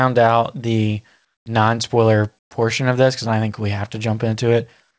round out the non spoiler portion of this, because I think we have to jump into it